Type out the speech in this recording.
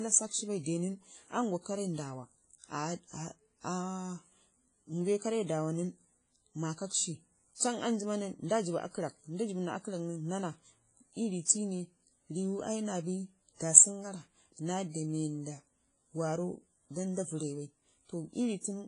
dalasakshi bai aa riiwu aa ngwa karre rən nda ngwe karrarən nən ma kakshi can anji mma nən nda jibba akkərak n da jibb naa akkərak nən nana, ii rii tiwu ne nana riiwu da sən gara naa yadda warau dan da vərribai,